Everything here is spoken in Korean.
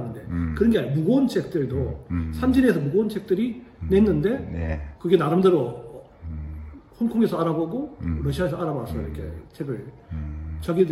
생각하는데 음. 그런 게 아니라 무거운 책들도 음. 음. 삼진에서 무거운 책들이 음. 냈는데 네. 그게 나름대로 홍콩에서 알아보고 러시아에서 알아봐서 이렇게 책을 자기들이